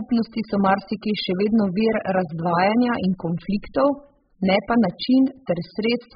skupnosti so marsikje še vedno vir razdvajanja in konfliktov, ne pa način ter sredstvo